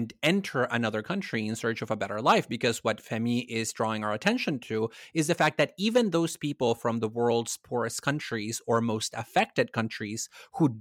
and enter another country in search of a better life. Because what Femi is drawing our attention to is the fact that even those people from the world's poorest countries or most affected countries who